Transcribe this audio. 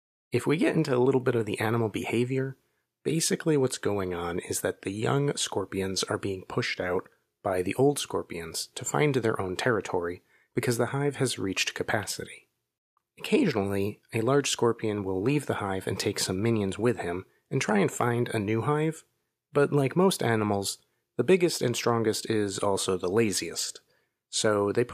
If we get into a little bit of the animal behavior, basically what's going on is that the young scorpions are being pushed out by the old scorpions to find their own territory because the hive has reached capacity. Occasionally, a large scorpion will leave the hive and take some minions with him and try and find a new hive, but like most animals, the biggest and strongest is also the laziest. So they